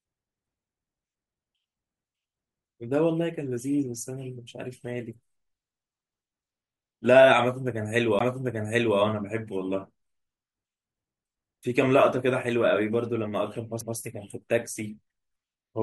ده والله كان لذيذ بس انا اللي مش عارف مالي لا لا، عامة ده كان حلو اه انا بحبه والله في كام لقطة كده حلوة قوي برضو لما اكرم حسني كان في التاكسي